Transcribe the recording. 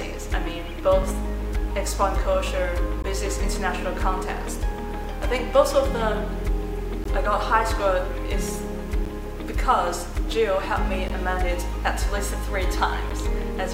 I mean both Expand Culture, Business International Contest. I think both of them I got high score is because Jill helped me amend it at least three times as